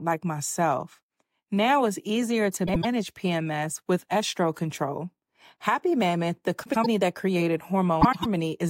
like myself. Now it's easier to manage PMS with estro control. Happy Mammoth, the company that created Hormone Harmony, is